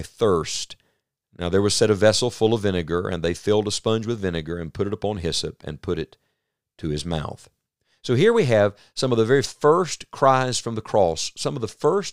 thirst. Now there was set a vessel full of vinegar, and they filled a sponge with vinegar, and put it upon hyssop, and put it to his mouth. So here we have some of the very first cries from the cross, some of the first